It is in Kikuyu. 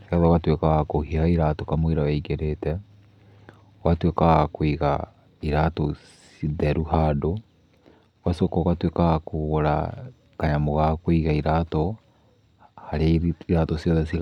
nĩgetha ũgatuĩka wa kũhiha iratũ hamũira ũingĩrĩte. Ũgatuĩka wa kũiga iratũ therũ handũ, ũgacoka ũgatuĩka wa kũiga kanyamũ ga kũiga iratũ, harĩa iratũ ciothe